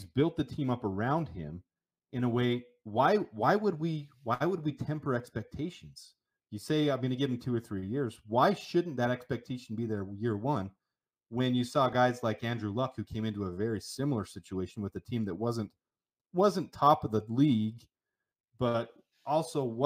built the team up around him in a way. Why why would we why would we temper expectations? You say I'm going to give him two or three years. Why shouldn't that expectation be there year one? When you saw guys like Andrew Luck, who came into a very similar situation with a team that wasn't wasn't top of the league, but also